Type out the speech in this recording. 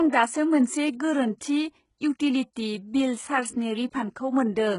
आं दासो मोनसे गोरोन्थि इउटिलिटि बिल चार्जनि रिफान्डखौ मोन्दों।